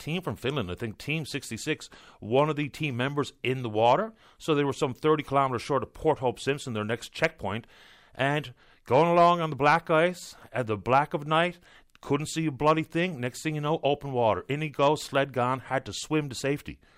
team from Finland. I think Team 66, one of the team members in the water. So they were some 30 kilometres short of Port Hope Simpson, their next checkpoint. And going along on the black ice at the black of night, couldn't see a bloody thing. Next thing you know, open water. In he goes, sled gone, had to swim to safety.